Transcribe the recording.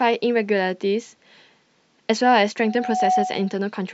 irregularities as well as strengthen processes internal controls